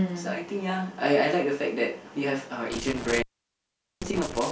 so I think ya I I like the fact that we have our